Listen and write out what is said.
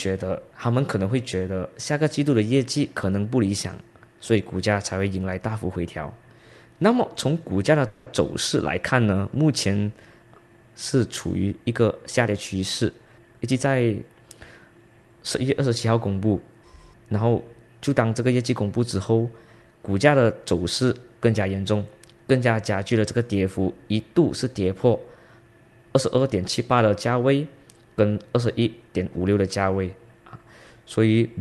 觉得他们可能会觉得下个季度的业绩可能不理想，所以股价才会迎来大幅回调。那么从股价的走势来看呢，目前是处于一个下跌趋势，以及在十一月二十七号公布，然后就当这个业绩公布之后，股价的走势更加严重，更加加剧了这个跌幅，一度是跌破二十二点七八的价位。跟二十一点五六的价位啊，所以